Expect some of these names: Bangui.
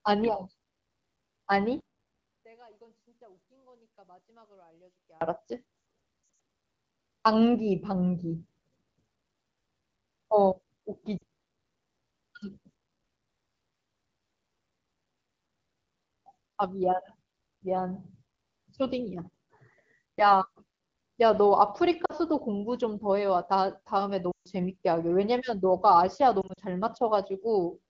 아니야. 아니? 내가 이건 진짜 웃긴 거니까 마지막으로 알려줄게, 알았지? 방귀, 방귀. 어, 웃기지. 아, 미안, 미안. 초딩이야. 야. 야, 너 아프리카 수도 공부 좀 더 해와. 다, 다음에 너무 재밌게 하게. 왜냐면 너가 아시아 너무 잘 맞춰가지고,